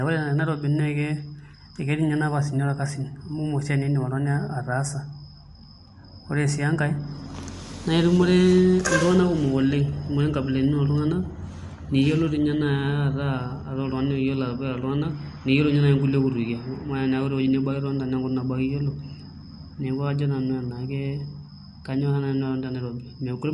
ore tenairobi naa ketii ninye nafasini olkasin amu kumok siatin nidim oltungani ataasa ore sii enkae naa aitumore iltungana Oleng amu aitumore inkaibilaitin oltungana niyielou ninye nai ataa oltungani oyielou ataboitare iltungana niyielo toi ninye nai ninye kulie kutukie amu naa teneeku tewueji nabo ake itonita nee nkutuk nabo ake iyielo neeku kanyoraa nai nanu aton tenairobi megol